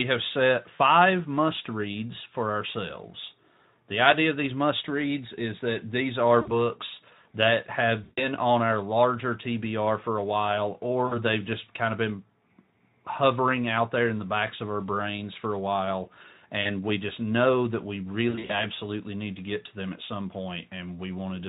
have set five must reads for ourselves. The idea of these must reads is that these are books that have on our larger TBR for a while, or they've just kind of been hovering out there in the backs of our brains for a while. And we just know that we really absolutely need to get to them at some point, and we want to